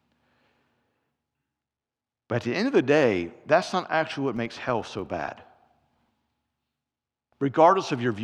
But at the end of the day, that's not actually what makes hell so bad, regardless of your